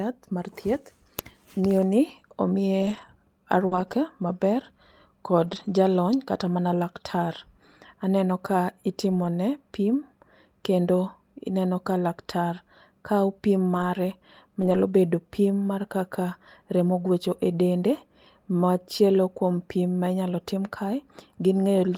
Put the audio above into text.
yath mar thieth. Miyoni omiye aruaka maber kod jalony kata mana laktar. Aneno ka itimone pim kendo aneno ka laktar kawo pim mare, nyalo bedo pim kaka remo gwecho e dende machielo kuom pim minyalo tim kae, gi ng'eyo